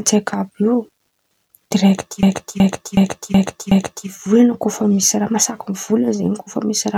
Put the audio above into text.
tsaiky àby io direkity ivolan̈a kô fa misy raha masaky mivolan̈a zen̈y kô misy